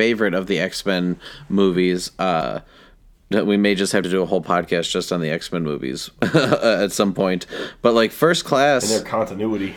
favorite of the X Men movies. Uh, we may just have to do a whole podcast just on the X Men movies at some point. But like First Class and their continuity.